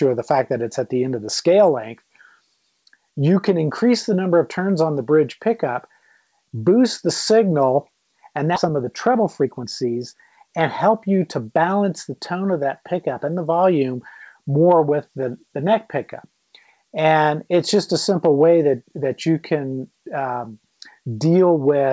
of the fact that it's at the end of the scale length, you can increase the number of turns on the bridge pickup, boost the signal, and that's some of the treble frequencies and help you to balance the tone of that pickup and the volume more with the, the neck pickup. And it's just a simple way that, that you can um, deal with